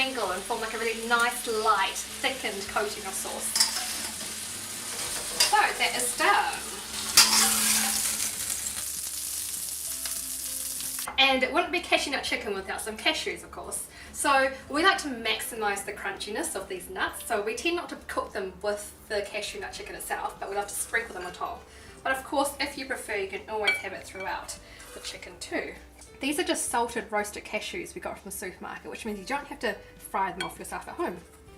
intermingle and form like a really nice, light, thickened coating of sauce. So that is done. and it wouldn't be cashew nut chicken without some cashews of course. So we like to maximise the crunchiness of these nuts so we tend not to cook them with the cashew nut chicken itself but we love to sprinkle them on top. But of course if you prefer you can always have it throughout the chicken too. These are just salted roasted cashews we got from the supermarket which means you don't have to fry them off yourself at home.